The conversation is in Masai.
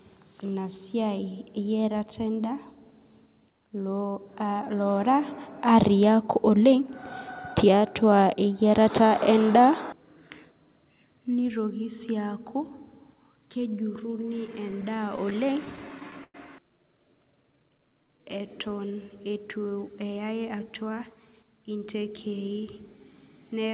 inasiai inasiai eyerare endaa lora ariya oleng tiatua eyiarara endaa nitoki sii aku kejurini endaa oleng atan itu eyau atua ntekei